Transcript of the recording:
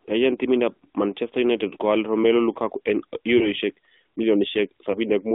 kaiyan timit ab Man utd koaal Romelu Lukaku en eorosiek milionisiek 75